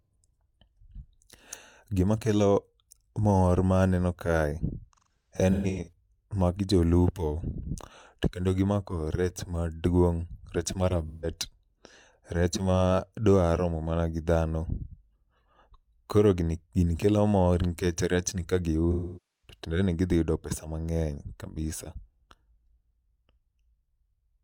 Gima kelo mor ma aneno kae en ni magi jolupo, to kendo gimako rech maduong'. Rech marabet, rech madwa romo mana gi dhano. Koro gini kelo mor nikech rechni ka giuso tiende ni gidhi yudo pesa mang'ey kabisa.